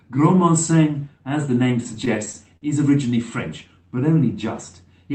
Gros Manseng, as the name suggests, is originally French, but only just. It